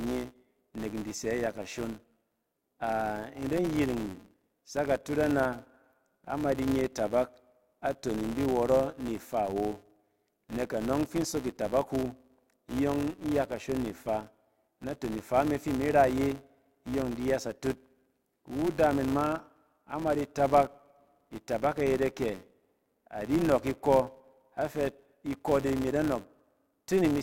nye nek i disɛ iya kashon. A-in ren yiring sak a tut ana, ama di nye itabak naton in bi wↄrↄ ni ifaa wo. Nek anↄng in sok itabak wu, in yↄng in ya kashon ni ifaa. Naton ifaa me fin ra iye iyↄng in di yas atut. I wu ada min ma ama di tabak, itabak e yet akɛ? Adi nↄk ikↄ afe ikↄ de imi da nↄk tun imi